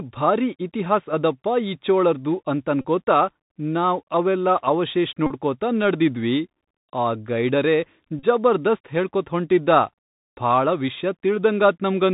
ಭಾರೀ ಇತಿಹಾಸ್ ಅದಪ್ಪಾ ಈ ಚೋಳರ್ದು ಅಂತನ್ಕೋತ ನಾವ್ ಅವೆಲ್ಲಾ ಅವಶೇಷ್ ನೋಡ್ಕೊತ ನಡದಿದ್ವಿ, ಆ ಗೈಡರೇ ಜಬರ್ದಸ್ತ್ ಹೇಳ್ಕೋತ್ಹೊಂಟಿದ್ದಾ.. ಭಾಳ ವಿಷ್ಯ ತಿಳ್ದಂಗಾತ್